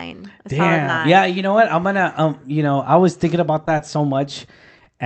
nine. A Damn. Nine. Yeah, you know what? I'm gonna um you know, I was thinking about that so much